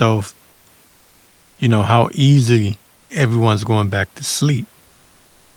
myself, you know, how easy everyone's going back to sleep.